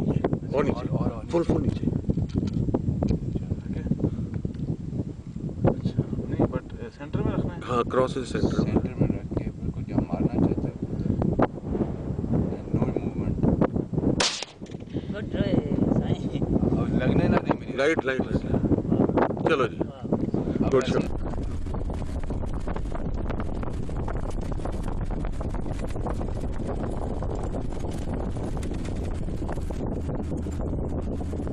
ही और नीचे full full नीचे सेंटर अच्छा, uh, में रखना है हाँ क्रॉस इज सेंटर सेंटर में रख के बिल्कुल जब मारना चाहते हो नो मूवमेंट गुड और लगने ना दे मेरी राइट हाँ। राइट चलो जी गुड शॉट